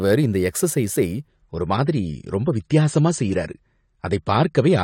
இவர் இந்த எக்சசைஸ்சை ஒரு மாதிரி ரொம்ப வித்தியாசமா செய்யறாரு, அத பார்க்கவே